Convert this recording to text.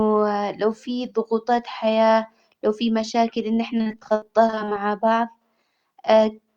لو في ضغوطات حياة، لو في مشاكل إن إحنا نتخطاها مع بعظ